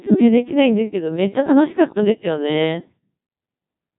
明できないんですけど、めっちゃ楽しかったんですよね。